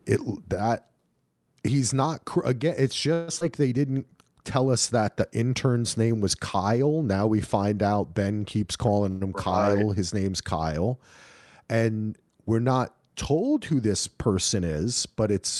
it that he's not again. It's just like they didn't tell us that the intern's name was Kyle. Now we find out Ben keeps calling him right. Kyle. His name's Kyle, and we're not told who this person is, but it's